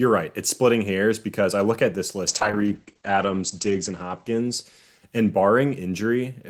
You're right. It's splitting hairs because I look at this list Tyreek, Adams, Diggs, and Hopkins and barring injury, if